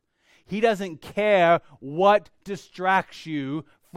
He doesn't care what distracts you